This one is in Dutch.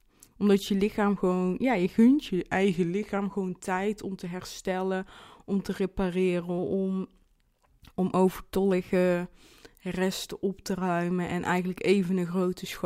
omdat je lichaam gewoon, ja, je gunt je eigen lichaam gewoon tijd om te herstellen, om te repareren, om, om overtollige resten op te ruimen en eigenlijk even een grote